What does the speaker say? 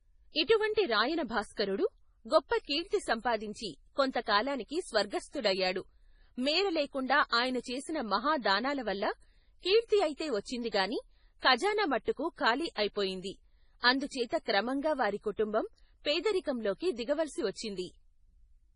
ఇటువంటి రాయనభాస్కరుడు గొప్ప కీర్తి సంపాదించి కొంతకాలానికి స్వర్గస్థుడయ్యాడు మేరలేకుండా ఆయన చేసిన మహా దానాలవల్ల కీర్తిఐతే వచ్చిందికాని ఖజానామట్టుకు ఖాళీ అయిపోయింది అందుచేత క్రమంగా వారి కుటుంబం పేదరికంలోకి దిగవలసివచ్చింది.